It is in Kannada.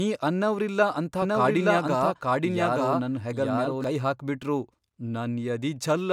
ಅನ್ನವ್ರಿಲ್ಲಾ ಅಂಥಾ ಕಾಡಿನ್ಯಾಗ ಯಾರೋ ನನ್ ಹೆಗಲ್ ಮ್ಯಾಲ್ ಕೈ ಹಾಕ್ಬಿಟ್ರು ನನ್ ಯದಿ